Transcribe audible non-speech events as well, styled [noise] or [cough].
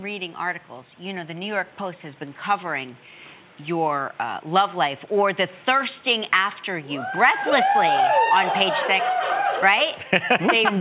reading articles. You know, the New York Post has been covering your uh, love life or the thirsting after you breathlessly on page six, right? [laughs] they, some